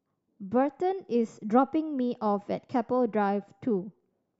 Burton is dropping me off at Keppel Drive Two